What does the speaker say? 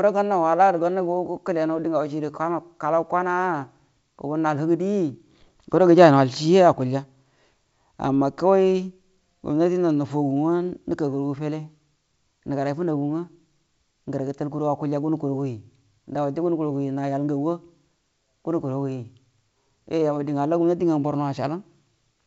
gannau waladu gannau gəkəle gənau di nga goi shidə kalau kwana gugunnau al higədi do gəjainawa halshi h ukulya amma kawai gumnati nol nuf agu nga nəkagərgu fele nəgəran funagu nga ngrə gətal kuragu akalya gunuku ragu hui nda wute gunu kuragu hi ina yal ngaguwa gunu kuragu hi yoyu yaba dingə halla gumnati ngamu borno ashala